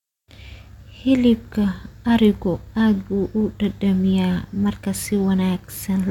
Hilibka arigu aad buu u dhadhamiyaa marka si wanaagsan